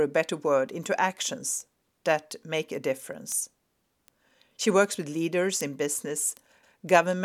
a better world into actions that make a difference. She works with leaders in business, government,